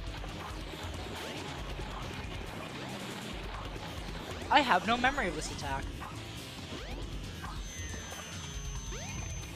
I have no memory of this attack.